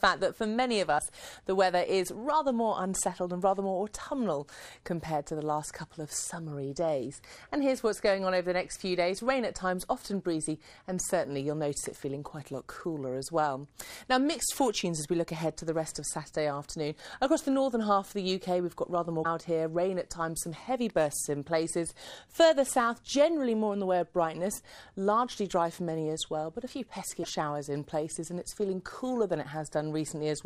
fact that for many of us, the weather is rather more unsettled and rather more autumnal compared to the last couple of summery days. And here's what's going on over the next few days. Rain at times, often breezy, and certainly you'll notice it feeling quite a lot cooler as well. Now, mixed fortunes as we look ahead to the rest of Saturday afternoon. Across the northern half of the UK, we've got rather more cloud here, rain at times, some heavy bursts in places. Further south, generally more in the way of brightness, largely dry for many as well, but a few pesky showers in places, and it's feeling cooler than it has done recently as